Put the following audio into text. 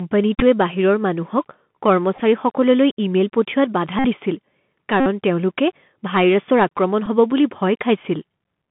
কোম্পানীটোৱে বাহিৰৰ মানুহক কৰ্মচাৰীসকললৈ ইমেইল পঠিওৱাত বাধা দিছিল কাৰণ তেওঁলোকে ভাইৰাছৰ আক্ৰমণ হ'ব বুলি ভয় খাইছিল।